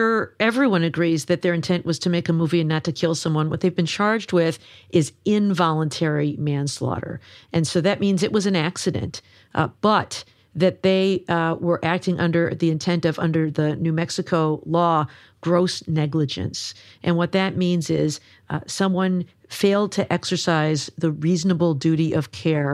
sure everyone agrees that their intent was to make a movie and not to kill someone. What they've been charged with is involuntary manslaughter. And so that means it was an accident, uh, but that they uh, were acting under the intent of, under the New Mexico law, gross negligence. And what that means is uh, someone failed to exercise the reasonable duty of care